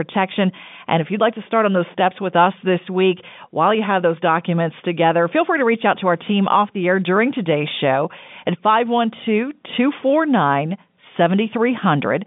protection. And if you'd like to start on those steps with us this week while you have those documents together, feel free to reach out to our team off the air during today's show at 512 249 7300